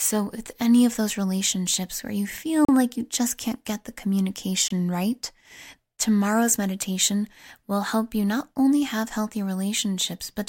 So, with any of those relationships where you feel like you just can't get the communication right, tomorrow's meditation will help you not only have healthy relationships, but